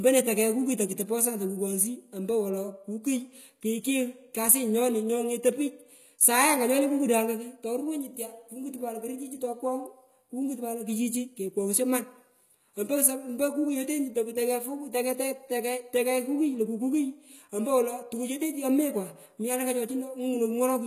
omponetokegh kukui tokutopoisany tokukwoghshiyi ompowolo kukui kikigh kasinyi nyoni nyongetoi pich sae anga nyoni le kukudanga ko toruwonyi tya kungutu pat lo koru chichi tokwogh kungutu lo kichichu kekwoghsho man ompo kukuyetenyu takoyfug teke teke tokegh kukui luku kukui ompowolo tukuchini kyomekwa miwalaka chakochundo kungunoi kungorokuni